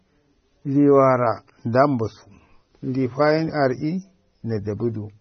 ri waarra nda nibasu, ri faayin aa rrə'i da dabi du.